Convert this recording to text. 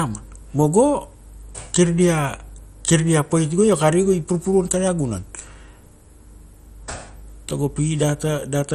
damana. Ma go, kir dia, kir dia pait go io kari go i purpuruan kadia gunan. Tago pi data, data